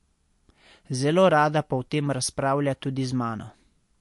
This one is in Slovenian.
Zelo rada pa o tem razpravlja tudi z mano.